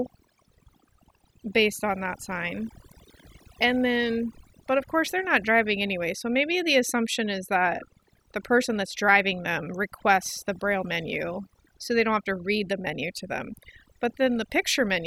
based on that sign? And then, but of course, they're not driving anyway. So, maybe the assumption is that the person that's driving them requests the braille menu so they don't have to read the menu to them. But then the picture